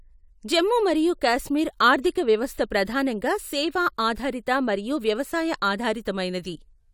జమ్మూ మరియు కాశ్మీర్ ఆర్థిక వ్యవస్థ ప్రధానంగా సేవా ఆధారిత మరియు వ్యవసాయ ఆధారితమైనది.